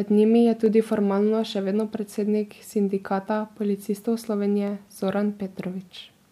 Med njimi je tudi formalno še vedno predsednik Sindikata policistov Slovenije Zoran Petrovič.